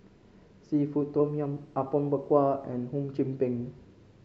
seafood Tom Yum Apom Berkuah and Hum Chim Peng